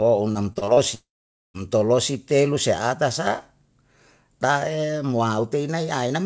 o unam tolosi. Um tolosi telu se ata sa, ta e moa utei nai aena